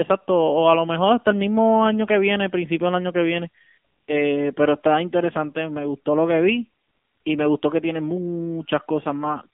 exacto, o a lo mejor hasta el mismo año que viene, principio del año que viene. Eh, pero está interesante, me gustó lo que vi y me gustó que tiene muchas cosas más